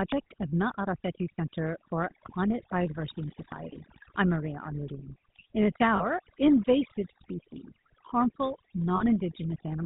project of Ngā Ara Whetū Center for Climate, Biodiversity and Society. I'm Maria Armoudian. In this hour, invasive species, harmful non indigenous animals